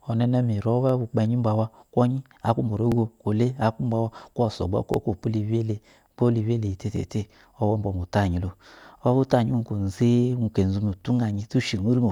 ɔnɛ miri ɔwɛ wukpɛnyi umba awu kwenyi aku umbu orogwo kwole aku umbu azɔ bo pula wiye le kwu ivye liyi tete owe bycbu utanyiɔwe utanyi ngu teze mukezu øɔ ushegɔ iyi irimo